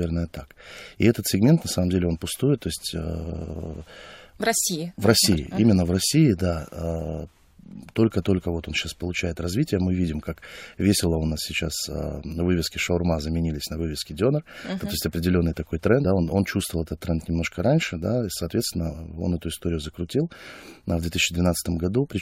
наверное, так. И этот сегмент, на самом деле, он пустой, то есть... Э, в России. В России, именно в России, да только-только вот он сейчас получает развитие. Мы видим, как весело у нас сейчас э, а, вывески шаурма заменились на вывески дёнер. Uh-huh. То есть определенный такой тренд. да, он, он чувствовал этот тренд немножко раньше, да, и, соответственно, он эту историю закрутил а, в 2012 году.